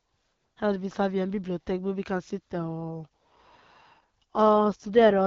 Heldigvis har vi en bibliotek hvor vi kan sitte og og studere og